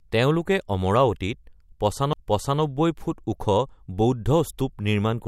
তেওঁলোকে অমৰাৱতীত ৯৫ ফুট ওখ বৌদ্ধ স্তূপ নিৰ্মাণ